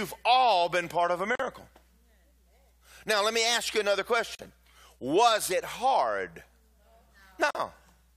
all been part of a miracle. Now, let me ask you another question Was it hard? No.